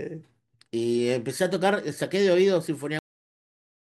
y empecé a tocar, saqué de oído Sinfonía